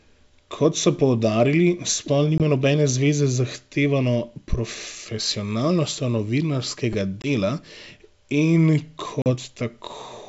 Kot so poudarili, spol nima nobene zveze z zahtevano profesionalnostjo novinarskega dela in kot tako